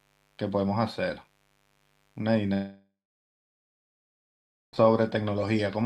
que podemos hacer, una sobre tecnología. ¿Cómo